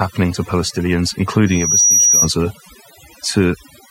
happening to Palestinians, including in besieged Gaza, to,